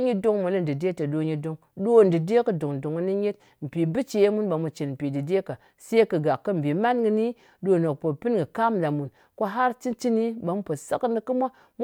nyi dung. Mu lɨ ndɨde tè ɗo nyɨ dung. Ɗo ndɨde kɨ dùng-dung kɨni nyet. Mpì bɨ ce, mun ɓe mu cɨn mpì dɨde ka. Se kagak kɨ mbìman kɨni ɗo nè pò pɨn kɨ kam ɗa mùn. Ko har cɨn-cɨni, ɓe mu pò shwe kɨnɨ